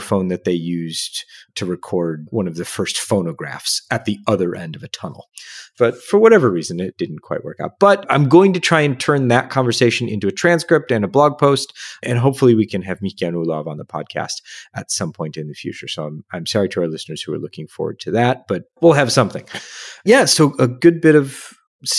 that they used to record one of the first phonographs at the other end of a tunnel. But for whatever reason, it didn't quite work out. But I'm going to try and turn that conversation into a transcript and a blog post. And hopefully we can have Mikael Olov on the podcast at some point in the future. So I'm, I'm sorry to our listeners who are looking forward to that, but we'll have something. Yeah. So a good bit of